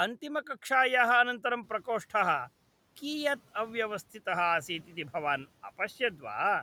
अन्तिमकक्षायाः अनन्तरं प्रकोष्ठः कियद् अव्यवस्थितः आसीत् इति भवान् अपश्यद्वा?